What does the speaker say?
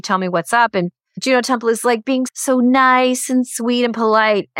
tell me what's up. And Juno Temple is like being so nice and sweet and polite.